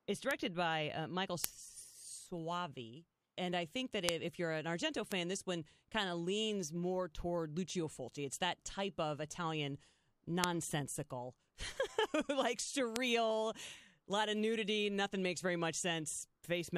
it's directed by uh, Michael Soavi. and I think that if, you're an Argento fan, this one kind of leans more toward Lucio Fulci. It's that type of Italian nonsensical, like surreal, a lot of nudity, nothing makes very much sense, face